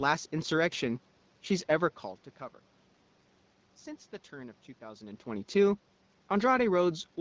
last insurrection she's ever called to cover. Since the turn of 2022, Andrade Rhoades